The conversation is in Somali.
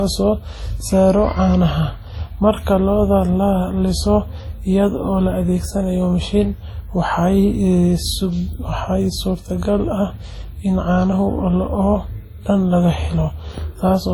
soo saaro caanaha. Marka lo’da la liso iyadoo la adeegsanayo mashiin, waxaa suurtagal ah in caanaha oo dhan laga helo, taasoo